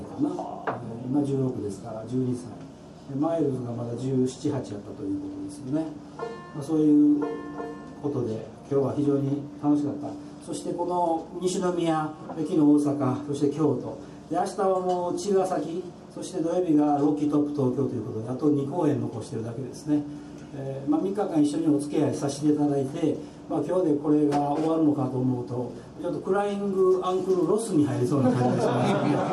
かな今16ですから12歳マイルズがまだ178やったということですよね、まあ、そういうことで今日は非常に楽しかったそしてこの西宮昨日大阪そして京都で明日はもう茅ヶ崎そして土曜日がロッキートップ東京ということであと2公演残してるだけですね、えー、まあ、3日間一緒にお付き合いさせていただいて、まあ、今日でこれが終わるのかと思うとちょっとクライミングアンクルロスに入りそうな感じがします、